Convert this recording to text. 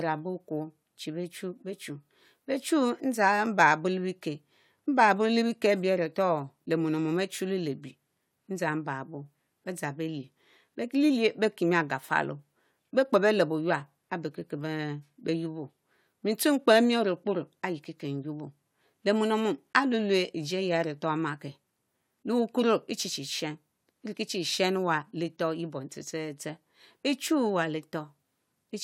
bo okworr chi be chu, beh ehu ndza mbarr abor lebekeh, mba are bor lebekeh abieerretor lemom lemom aré chulle leé bee ndza mbarr areborr beh belieh, beheh bekimi agafualo bekparr belwh Oyuáb abeh keke beyubo mi tsueh mkperr miorr akporo ayi kikie nyuobo lemom lemorn aluelue ɛdzerr ayieh aretor amakie, lebukuro ɛichi chi tsen hikichi tsen ɛwaa ɛwa leetor yehh bom tser tserr, ɛchuwa leetor echi